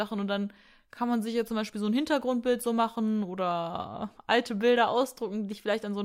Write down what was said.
Sachen. Und dann kann man sich ja zum Beispiel so ein Hintergrundbild so machen oder alte Bilder ausdrucken, die dich vielleicht an so